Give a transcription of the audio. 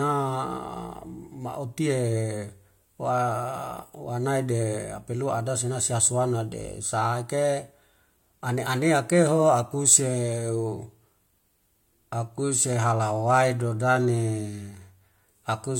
mautie wa nide apelua adese nasi hasuanade, saike ane anea hoke akusa akuse hala wai dodane akuse